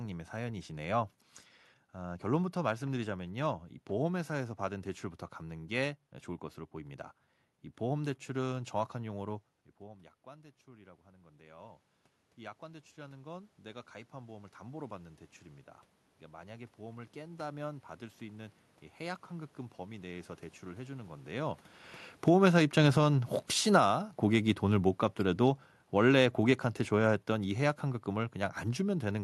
사연이시네요. 아, 결론부터 말씀드리자면요. 이 보험회사에서 받은 대출부터 갚는 게 좋을 것으로 보입니다. 이 보험 대출은 정확한 용어로 보험 약관 대출이라고 하는 건데요. 이 약관 대출이라는 건 내가 가입한 보험을 담보로 받는 대출입니다. 그러니까 만약에 보험을 깬다면 받을 수 있는 해약 환급금 범위 내에서 대출을 해주는 건데요. 보험회사 입장에선 혹시나 고객이 돈을 못 갚더라도 원래 고객한테 줘야 했던 이 해약 환급금을 그냥 안 주면 되는